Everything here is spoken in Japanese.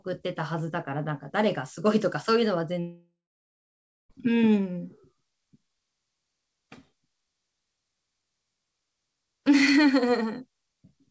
ってたはずだから、なんか誰がすごいとかそういうのは全うん。